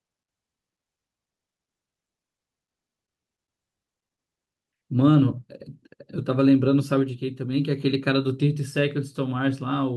Mano, eu tava lembrando, sabe de quem também? Que é aquele cara do 30 Seconds to Mars lá,